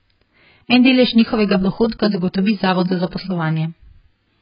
En delež njihovega dohodka zagotovi zavod za zaposlovanje.